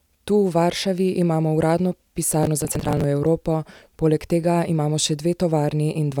Tu v Varšavi imamo uradno pisarno za Centralno Evropo, poleg tega imamo še dve tovarni in še